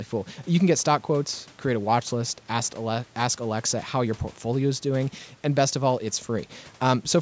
Fool. You can get stock quotes, create a watch list, ask, Alexa how your portfolio is doing, and best of all, it's free. Um, so